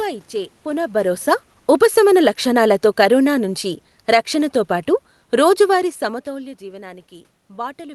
ఇచ్చే పున భరోసా, ఉపశమన లక్షణాలతో కరోనా నుంచి రక్షణతోపాటు రోజువారీ సమతౌల్య జీవనానికి బాటలు